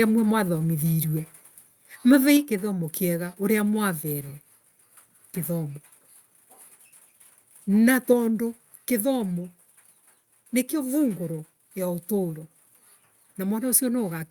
mwe mwathamithirwe marei githomo kiega uria mwaverwe githomo na tondu githomo nikio mvunguro ya utoro mwana ucio nuugakena